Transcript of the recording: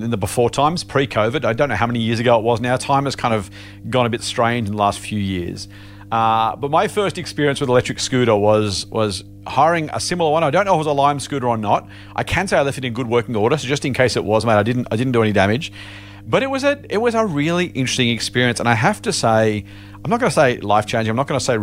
in the before times, pre-COVID. I don't know how many years ago it was. Now time has kind of gone a bit strange in the last few years. Uh, but my first experience with electric scooter was was hiring a similar one. I don't know if it was a Lime scooter or not. I can say I left it in good working order, so just in case it was, mate, I didn't I didn't do any damage. But it was a it was a really interesting experience, and I have to say I'm not going to say life changing, I'm not going to say